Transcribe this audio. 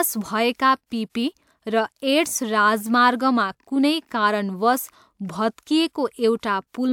भएका पिपी र एड्स राजमार्गमा कुनै कारणवश भत्किएको एउटा